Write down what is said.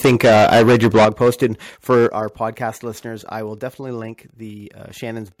think uh, I read your blog post and for our podcast listeners, I will definitely link the uh, Shannon's